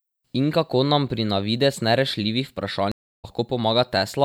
In kako nam pri na videz nerešljivih vprašanjih lahko pomaga Tesla?